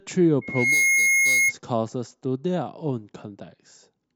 trio promote the firm's courses to their own contacts